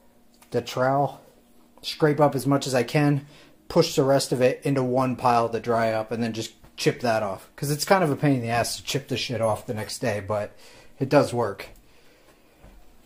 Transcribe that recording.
the trowel. Scrape up as much as I can, push the rest of it into one pile to dry up, and then just chip that off because it's kind of a pain in the ass to chip the shit off the next day, but it does work.